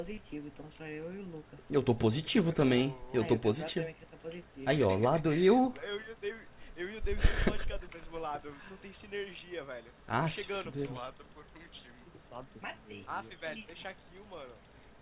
positivos, então só eu e o Lucas. Eu tô positivo também. Eu tô positivo. Aí, ó, lado eu. Eu e o David. Eu e o David não pode ficar do mesmo lado, não tem sinergia, velho. Tá ah, Tô chegando pro lado por um time. Sabe? velho, deixa aqui, mano.